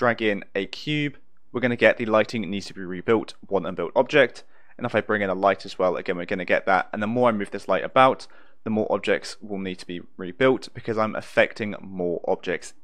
drag in a cube, we're going to get the lighting needs to be rebuilt, one unbuilt object. And if I bring in a light as well, again, we're going to get that. And the more I move this light about, the more objects will need to be rebuilt because I'm affecting more objects